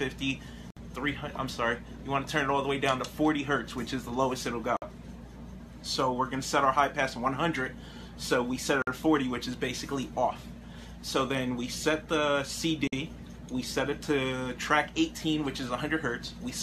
300, I'm sorry, you want to turn it all the way down to 40 Hertz, which is the lowest it'll go. So we're going to set our high pass to 100, so we set our 40, which is basically off. So then we set the CD, we set it to track 18, which is 100 hertz. We set